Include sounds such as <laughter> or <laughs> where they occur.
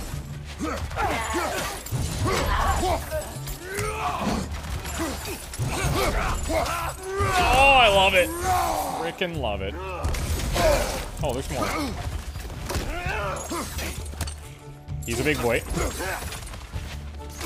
out! <laughs> Oh, I love it. Freaking love it. Oh, there's more. He's a big boy.